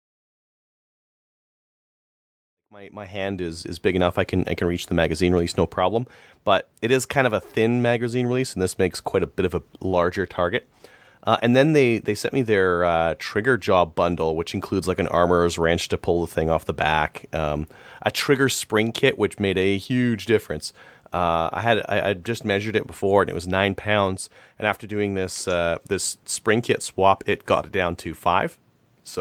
extended magazine release, uh, which I didn't really need. Like my, my hand is, is big enough; I can I can reach the magazine release no problem. But it is kind of a thin magazine release, and this makes quite a bit of a larger target. Uh, and then they, they sent me their uh, trigger jaw bundle, which includes like an armorer's wrench to pull the thing off the back, um, a trigger spring kit, which made a huge difference. Uh, I had I, I, just measured it before and it was nine pounds, and after doing this uh, this spring kit swap, it got it down to five. So